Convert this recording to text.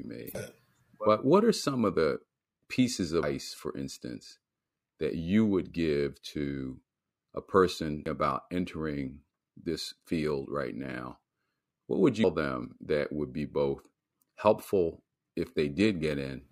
made. said. But what are some of the pieces of advice, for instance, that you would give to a person about entering this field right now? What would you them that would be both helpful if they did get in